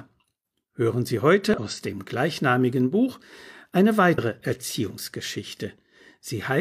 Hören Sie heute aus dem gleichnamigen Buch eine weitere Erziehungsgeschichte. Sie